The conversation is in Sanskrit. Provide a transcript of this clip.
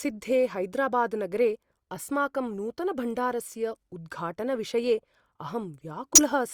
प्रसिद्धे हैदराबादनगरे अस्माकं नूतनभण्डारस्य उद्घाटनविषये अहं व्याकुलः